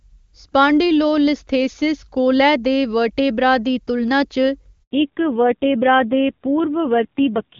spondylolisthesis कोलै दे vertebra दी तुलना च इक वर्ट्रेबा दे पूर्ववर्ती बक्खी